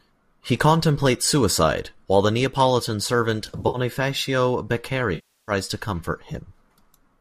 He contemplates suicide, while the Neapolitan servant, Bonifacio Beccheria, tries to comfort him.